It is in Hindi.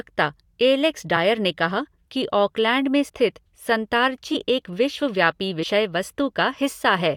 प्रवक्ता एलेक्स डायर ने कहा कि ऑकलैंड में स्थित संतारची एक विश्वव्यापी विषय वस्तु का हिस्सा है।